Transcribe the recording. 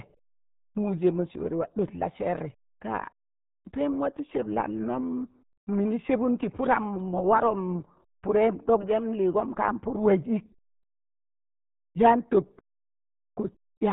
mụjẹ mọ sọọrẹ wa ɗot la sẹẹrị, ka pẹm watụ sẹb lannọm mịnị sẹbụn kị pụdam mọ warom pụdẹyụm ɗok jẹ, lịịgọm kọ pụrụụ waịz ịk, yaan tọp kọt yaz